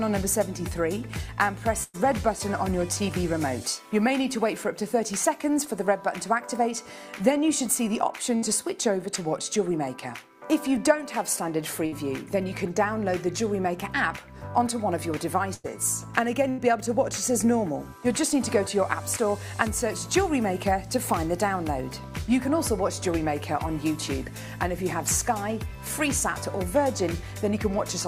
number 73 and press the red button on your TV remote. You may need to wait for up to 30 seconds for the red button to activate, then you should see the option to switch over to watch Jewellery Maker. If you don't have standard Freeview, then you can download the Jewellery Maker app onto one of your devices. And again, you'll be able to watch us as normal. You'll just need to go to your app store and search Jewellery Maker to find the download. You can also watch Jewellery Maker on YouTube. And if you have Sky, Freesat or Virgin, then you can watch us